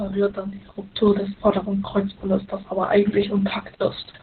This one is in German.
suggeriert dann eine Ruptur des vorderen Kreuzbandes, das aber eigentlich intakt ist.